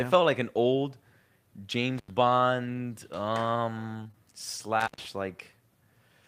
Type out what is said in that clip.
It felt like an old James Bond um, slash like